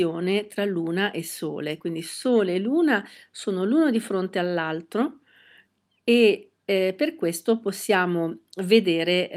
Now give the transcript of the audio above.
tra luna e sole, quindi sole e luna sono l'uno di fronte all'altro e eh, per questo possiamo vedere